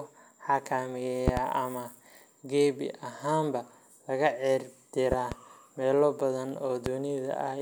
xakameeyay ama gebi ahaanba laga cirib tiray meelo badan oo dunida ah